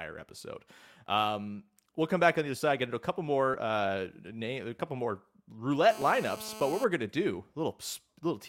episode. Um, we'll come back on the other side, get into a couple more uh, name, a couple more roulette lineups. But what we're gonna do, little little